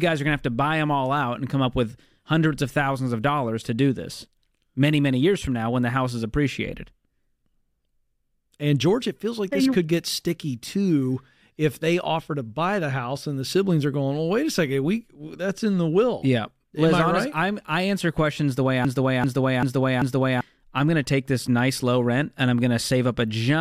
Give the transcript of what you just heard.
guys are going to have to buy them all out and come up with hundreds of thousands of dollars to do this many, many years from now when the house is appreciated. And George, it feels like this could get sticky too if they offer to buy the house and the siblings are going, well, wait a second, we that's in the will. Yeah. Liz, honest, right? i answer questions the way I I'm going to take this nice low rent and I'm going to save up a